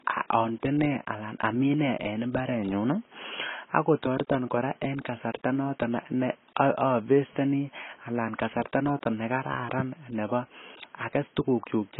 ande ne anan amin ne en imbarenyun ak kotoreton kora en kasarta noton ne avesteni anan kasarta noto nekararan ages tugukyuk che